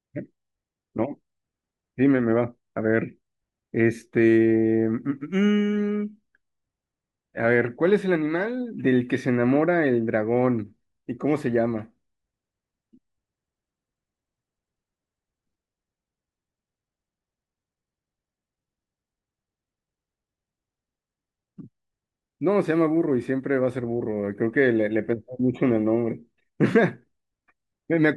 ¿eh? No, dime, me va. A ver, este, mm, mm, mm. a ver, ¿cuál es el animal del que se enamora el dragón y cómo se llama? No, se llama burro y siempre va a ser burro. Creo que le, le pensé mucho en el nombre. Me me